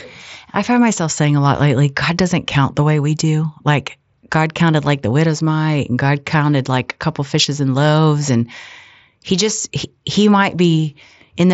I find myself saying a lot lately, God doesn't count the way we do. Like God counted like the widow's mite, and God counted like a couple fishes and loaves, and He just he, he might be in the